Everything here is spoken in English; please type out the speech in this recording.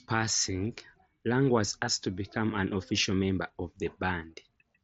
passing, Lang was asked to become an official member of the band.